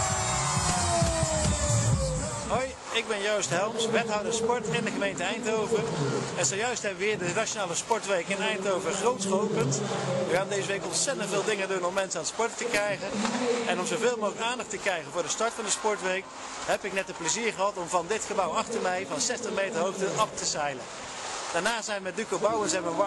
Ik ben Joost Helms, wethouder sport in de gemeente Eindhoven. En zojuist hebben we weer de Nationale Sportweek in Eindhoven groots geopend. We gaan deze week ontzettend veel dingen doen om mensen aan het sporten te krijgen. En om zoveel mogelijk aandacht te krijgen voor de start van de sportweek, heb ik net het plezier gehad om van dit gebouw achter mij van 60 meter hoogte af te zeilen. Daarna zijn we met Duco Bouwens hebben een